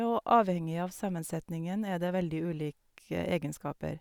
Og avhengig av sammensetningen er det veldig ulike egenskaper.